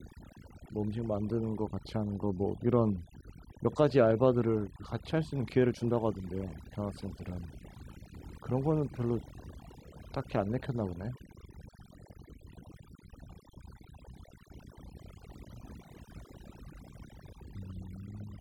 뭐 음식 만드는 거 같이 하는 거 뭐 이런 몇 가지 알바들을 같이 할 수 있는 기회를 준다고 하던데 교환학생들은 그런 거는 별로 딱히 안 내켰나 보네. 음.